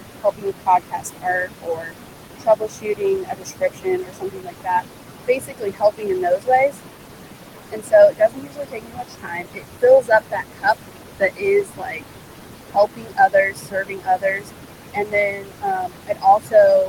helping with podcast art or troubleshooting a description or something like that basically helping in those ways and so it doesn't usually take me much time it fills up that cup that is like helping others serving others and then um, it also